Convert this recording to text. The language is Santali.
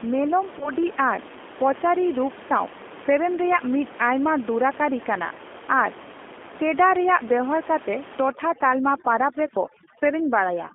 ᱢᱮᱞᱚᱢ ᱯᱚᱸᱰᱤ ᱟᱨ ᱯᱚᱸᱪᱟᱨᱤ ᱨᱩᱯ ᱥᱟᱣ ᱥᱮᱨᱮᱧ ᱨᱮᱭᱟᱜ ᱢᱤᱫ ᱟᱭᱢᱟ ᱫᱩᱨᱟᱹᱝ ᱠᱟᱹᱨᱤ ᱠᱟᱱᱟ ᱟᱨ ᱪᱮᱸᱰᱟ ᱨᱮᱭᱟᱜ ᱵᱮᱵᱚᱦᱟᱨ ᱠᱟᱛᱮ ᱴᱚᱴᱷᱟᱼᱛᱟᱞᱢᱟ ᱯᱟᱨᱟᱵ ᱨᱮᱠᱚ ᱥᱮᱨᱮᱧ ᱵᱟᱰᱟᱭᱟ ᱾